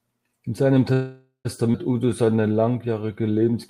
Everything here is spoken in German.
In seinem Testament hat Udo seine langjährige